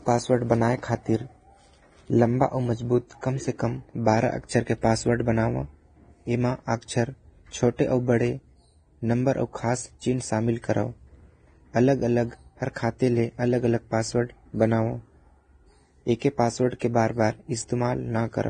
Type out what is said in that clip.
पासपोर्ट बनाएं खातिर लंबा आऊ। मजबूत कम से कम बारा अक्चर के पासवर्ड बनावा। एमे अक्चर छोटे आऊ बड़े आऊ खास चीन शामिल करो। अलग अलग खाते ले अलग अलग पासपोर्ट बनाओ। एके पासपोर्ट के बार बार इस्तेमाल न करो